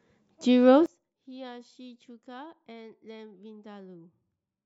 Gyros Hiyashi Chuka and Lamb Vindaloo